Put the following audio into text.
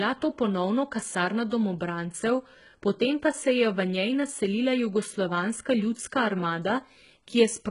bila to ponovno kasarna domobrancev, potem pa se je v njej naselila Jugoslovanska ljudska armada, ki je s